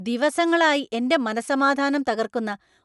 ദിവസങ്ങളായി എന്‍റെ മനസ്സമാധാനം തകർക്കുന്ന,